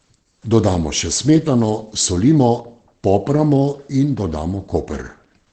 Dodamo še smetano, solimo, popramo in dodamo koper.